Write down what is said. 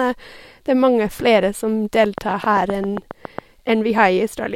det er mange flere som deltar her enn enn vi har i Australia.